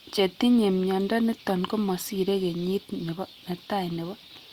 chetinye mnyondo niton komasire kenyit netai nebo